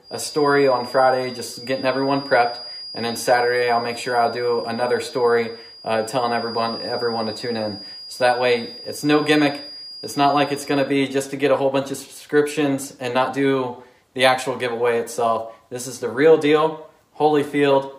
a story on Friday, just getting everyone prepped. And then Saturday, I'll make sure I'll do another story uh, telling everyone, everyone to tune in. So that way, it's no gimmick. It's not like it's gonna be just to get a whole bunch of subscriptions and not do the actual giveaway itself. This is the real deal, Holyfield,